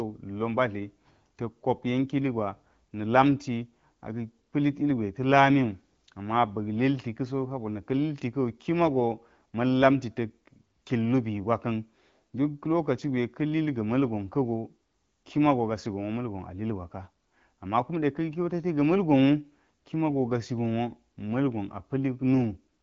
dlo mbatli tak kop yen kili na lamti, aka pdit ilgwe ka lamiwu. Ama ba̱k lilti ka̱so sobo na kume ka̱ lilti ka̱wu kima go ma̱n lamti ta̱k kin lubi gwaka̱n duk lokaci gwe ka lil ga̱ ma̱l gon kawu kima go gasigon wa malgon a lilgwaka. Ama kumu ka̱ kewtete ga̱ malgonwu ki mago gasigonaw ma̱lgon apa̱lik nu.